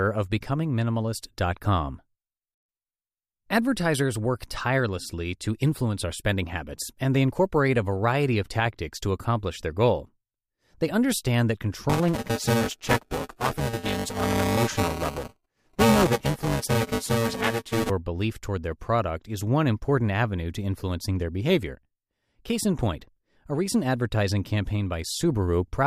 of BecomingMinimalist.com. Advertisers work tirelessly to influence our spending habits, and they incorporate a variety of tactics to accomplish their goal. They understand that controlling a consumer's checkbook often begins on an emotional level. They know that influencing a consumer's attitude or belief toward their product is one important avenue to influencing their behavior. Case in point, a recent advertising campaign by Subaru